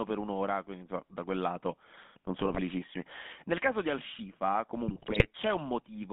per un'ora, quindi insomma, da quel lato non sono felicissimi. Nel caso di Al-Shifa, comunque, c'è un motivo